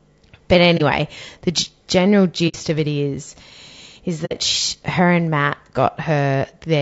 But anyway, the g- general gist of it is is that her and Matt got her